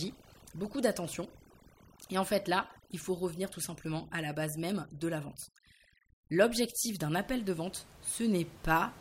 beaucoup d'attention, et en fait là, il faut revenir tout simplement à la base même de la vente. L'objectif d'un appel de vente, ce n'est pas